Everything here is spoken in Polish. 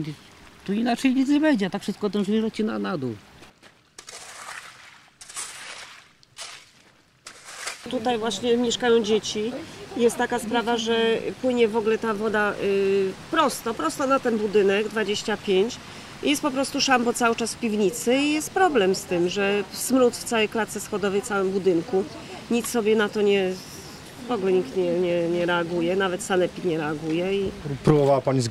tu inaczej nic nie będzie, tak wszystko ten żwir leci na, na dół. Tutaj właśnie mieszkają dzieci. Jest taka sprawa, że płynie w ogóle ta woda y, prosto, prosto na ten budynek 25 jest po prostu szambo cały czas w piwnicy i jest problem z tym, że smród w całej klatce schodowej, całym budynku. Nic sobie na to nie... W ogóle nikt nie, nie, nie reaguje, nawet sanepid nie reaguje. I... Próbowała Pani